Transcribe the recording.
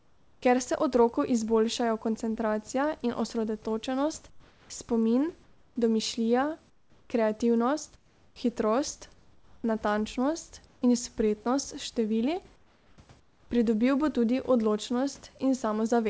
Ker se otroku izboljšajo koncentracija in osredotočenost, spomin, domišljija, kreativnost, hitrost, natančnost in spretnost s števili, pridobil bo tudi odločnost in samozavest.